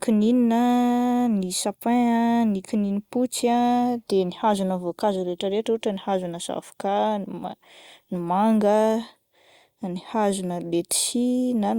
kininina ,ny sapin ah, ny kininim-potsy ah de ny hazo na voankazo retraretra ohatra ny hazo na zavoka, nyma-manga ah, ny hazo na ledsy na